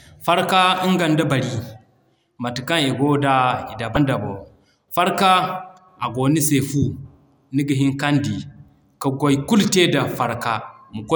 Farka nga nda Bari mate kaŋ i goo da i daban daban. Farka, a goo ni se fu. Niga hin kaŋ d'i ka gwaay kulu te da Farka. Ma